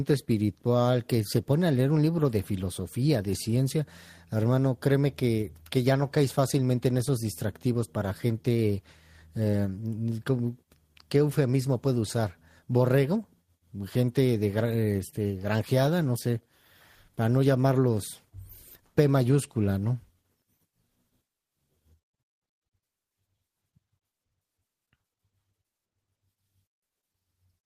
espiritual, que se pone a leer un libro de filosofía, de ciencia, hermano, créeme que, que ya no caes fácilmente en esos distractivos para gente eh, ¿cómo- ¿qué eufemismo puedo usar? ¿Borrego? Gente de gra- este, granjeada, no sé, para no llamarlos P mayúscula, ¿no?